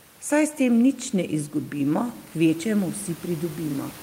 Saj s tem nič ne izgubimo, kvečjemu vsi pridobimo.